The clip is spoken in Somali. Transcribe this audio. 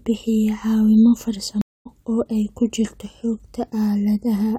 bixiyay caawimo farsamo, oo ay ku jirto Xogta Aaladaha